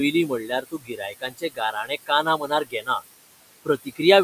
पयलीं म्हणल्यार तूं गिरायकांचे गाराणें कानामनार घेना, प्रतिक्रिया